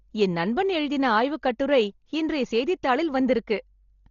என் நண்பன் எழுதுனா ஆய்வுக் கட்டுரை, இன்றைய செய்தித்தாளில் வந்து இருக்கு